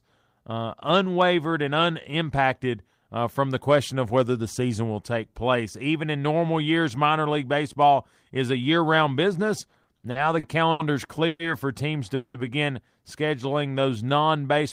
uh, unwavered and unimpacted uh, from the question of whether the season will take place. Even in normal years, minor league baseball is a year round business. Now the calendar's clear for teams to begin scheduling those non